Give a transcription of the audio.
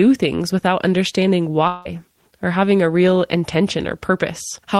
do things without understanding why or having a real intention or purpose? How